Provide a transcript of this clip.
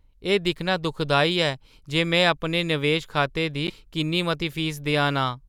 एह् दिक्खना दुखदाई ऐ जे में अपने नवेश खातें दी किन्नी मती फीस देआ ना आं।